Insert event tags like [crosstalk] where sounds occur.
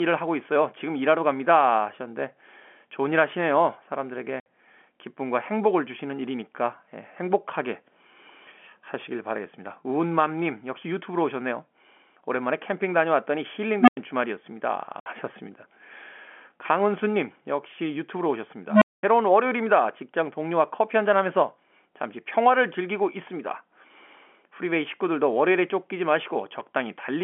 일을 하고 있어요. 지금 일하러 갑니다. 하셨는데, 좋은 일 하시네요. 사람들에게 기쁨과 행복을 주시는 일이니까 예, 행복하게 하시길 바라겠습니다. 우운맘님 역시 유튜브로 오셨네요. 오랜만에 캠핑 다녀왔더니 힐링되는 주말이었습니다. [laughs] 하셨습니다. 강은수님 역시 유튜브로 오셨습니다. 새로운 월요일입니다. 직장 동료와 커피 한잔 하면서 잠시 평화를 즐기고 있습니다. 프리베이 식구들도 월요일에 쫓기지 마시고 적당히